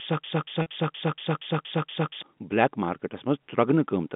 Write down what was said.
Black مارکیٹس منٛز ترگنہٕ قۭمتس۔